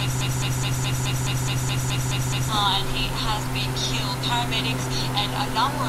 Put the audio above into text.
car and he has been killed. Paramedics and a number of